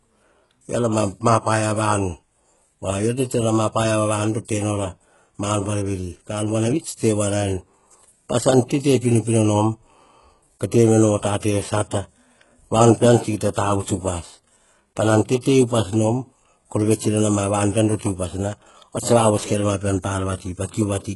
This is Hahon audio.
e yiara paia vanu. E yiara to te nor ma paia vanu to e tenor mar buar veri. Ka ar buanvi to te wa na veni, pats tsa te pinopino nom, tete me nom tate sata, vanu pian tsan kita tavuts upas. Pana tete upas nom, kor vets ina vanu pean to te na. Oria tsa vavots kair ma pean pa kui vati